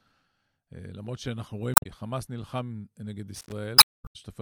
אה, למרות שאנחנו רואים חמאס נלחם נגד ישראל,